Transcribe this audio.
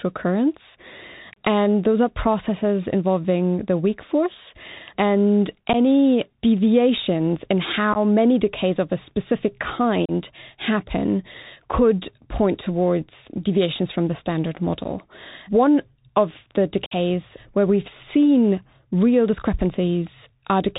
to occurrence. And those are processes involving the weak force. And any deviations in how many decays of a specific kind happen could point towards deviations from the standard model. One of the decays where we've seen real discrepancies are